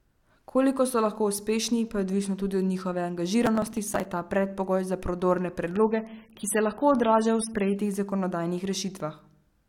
Koliko so lahko uspešni, pa je odvisno tudi od njihove angažiranosti, saj je ta predpogoj za prodorne predloge, ki se lahko odražajo v sprejetih zakonodajnih rešitvah.